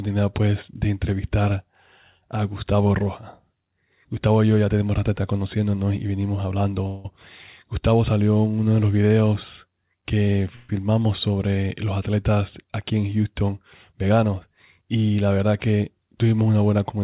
oportunidad pues de entrevistar a Gustavo Roja. Gustavo y yo ya tenemos rato de estar conociéndonos y venimos hablando. Gustavo salió en uno de los videos que filmamos sobre los atletas aquí en Houston veganos. Y la verdad que tuvimos una buena